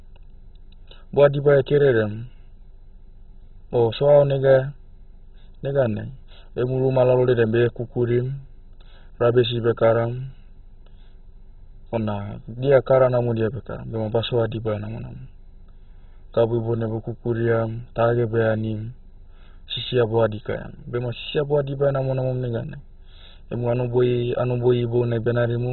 boha dibaia kererem, o soha aonegaia, neganai, emu ruma lalodiai dan behekukurim, rabesi bekaram, bona dia kara namodia bekaram bema basioa dibaia namonamom. Gabu ibounai bekukuriam, tage beanim, sisia boha dikaiam. Bema sisia boha dibaia namonamom neganai, emu hanoboi- hanoboi ibounai benarimum,